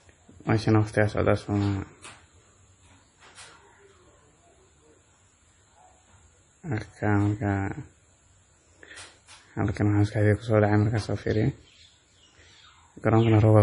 meesha waqdi Aya socdaoh somaoho marka halkani waxa masqaxdeeyda kusodacaya marka sas u fiiriyoh koronka roob Aya